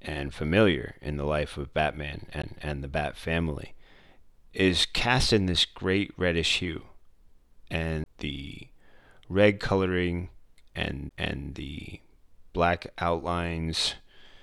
and familiar in the life of Batman and the Bat family is cast in this great reddish hue. And the red coloring and the black outlines